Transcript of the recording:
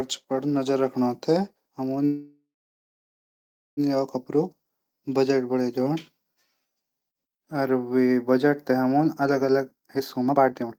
पर नजर रखणो तै हमन अपडू बजट बणो दिण अर वे बजट थै हम अलग-अलग हिस्सो मा बांट